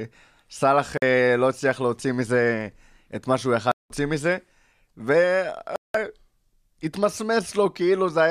וסאלח אה, לא הצליח להוציא מזה את מה שהוא יכל להוציא מזה, והתמסמס אה, לו כאילו זה